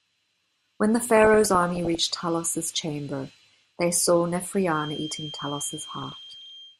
When the Pharaoh's army reached Talos' chamber they saw Nefrianna eating Talos' heart.